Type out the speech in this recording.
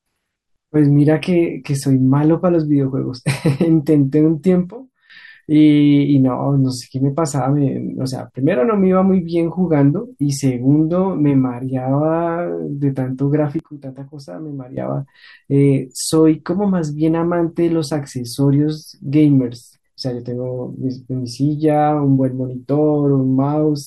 Pues mira que, que soy malo para los videojuegos. Intenté un tiempo, y, y no, no sé qué me pasaba. me- o sea, primero no me iba muy bien jugando y segundo me mareaba de tanto gráfico y tanta cosa, me mareaba. Eh, soy como más bien amante de los accesorios gamers. O sea, yo tengo mis- mi, silla, un buen monitor, un mouse,